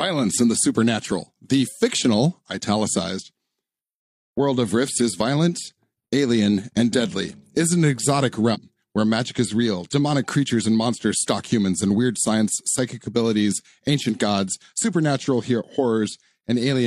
violence and the supernatural. The fictional, italicized, world of Rifts is violent, alien, and deadly, is an exotic realm where magic is real, demonic creatures and monsters stalk humans, and weird science, psychic abilities, ancient gods, supernatural horrors, and alien